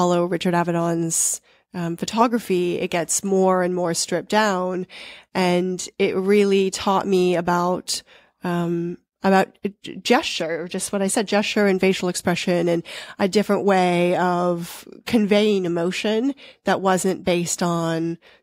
follow Richard Avedon's um, photography, it gets more and more stripped down. And it really taught me about um, about uh, gesture, just what I said, gesture and facial expression and a different way of conveying emotion that wasn't based on